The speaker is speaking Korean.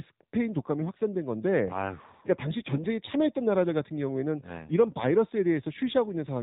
스페인 독감이 확산된 건데 아이 그러니까 당시 전쟁에 참여했던 나라들 같은 경우에는 네. 이런 바이러스에 대해서 쉬쉬하고 있는 상황이었죠.